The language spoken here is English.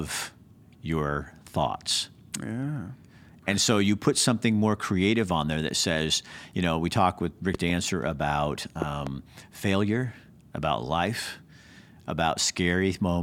of your thoughts. Yeah. And so you put something more creative on there that says, you know, we talk with Rick Dancer about um, failure, about life, about scary